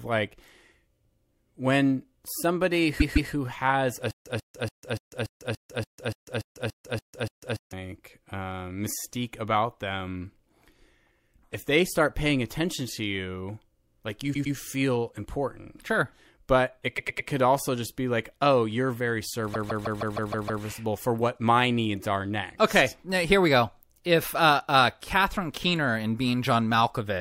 like, when somebody who has a like uh, mystique about them, if they start paying attention to you, like you feel important. Sure. But it could also just be like, oh, you're very serviceable for what my needs are next. Okay, now here we go. If uh, uh, Catherine Keener in Being John Malkovich